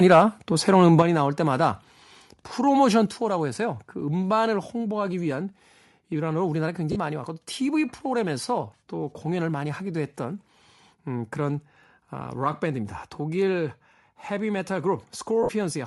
아니라 또 새로운 음반이 나올 때마다 프로모션 투어라고 해서요. 그 음반을 홍보하기 위한 이란으로 우리나라에 굉장히 많이 왔고 TV 프로그램에서 또 공연을 많이 하기도 했던 음, 그런 아, 락 밴드입니다. 독일 헤비 메탈 그룹 스콜피온스의